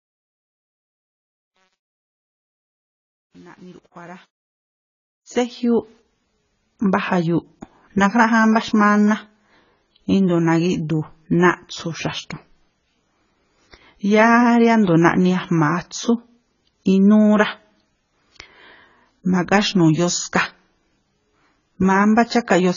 riándo̱ wámbá rá, naꞌni ruꞌjua rá, tséjyúúꞌ mbá jayuuꞌ. Najráꞌjáán mbá xmáná índo̱ nagíꞌdu̱u̱ naꞌtsu̱ xaxtu. Yáá riándo̱ naꞌni a̱ma̱ atsí o atsú inúú rá, ma̱ꞌgá áxnu̱u̱ yoska, mámbá chákaꞌ